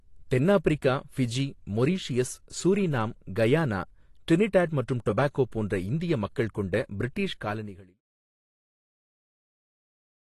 தென்னாப்பிரிக்கா, Fiji, Mauritius, Suriname, Guyana, Trinidad மற்றும் Tobago போன்ற இந்திய மக்கள் கொண்ட பிரிட்டிஷ் காலனிகளிலும் சமாஜ் தங்கள் கிளைகளை நிறுவினர்.